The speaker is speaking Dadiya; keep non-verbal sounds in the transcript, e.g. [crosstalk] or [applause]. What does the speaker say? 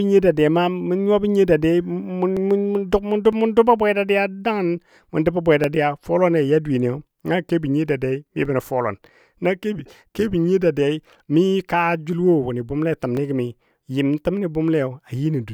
nyiyo dadiya mʊ [hesitation] doubɔ bwe dadiya dangən mʊ doubɔ bwe dadiya fɔolɔni ja ya dweyeni na kebɔ nyiyo dadiyai mi bənɔ fɔlɔn, na kebɔ kebɔ nyiyo dadiyai mi kaajəl wo wʊnɨ bʊmle təmni gəmi. yɨm təmni bʊmlei a yɨ nən